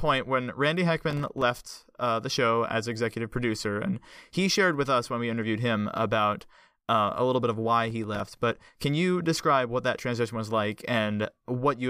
point when Randy Heckman left uh, the show as executive producer, and he shared with us when we interviewed him about uh, a little bit of why he left. But can you describe what that transition was like and what you